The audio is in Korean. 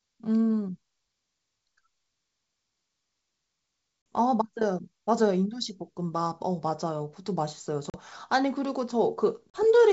음. 아, 맞아요. 맞아요. 인도식 볶음밥. 어, 맞아요. 그것도 맛있어요. 저, 아니, 그리고 저, 그, 탄두리